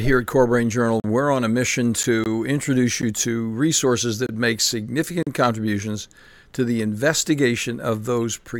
here at CoreBrain Journal, we're on a mission to introduce you to resources that make significant contributions to the investigation of those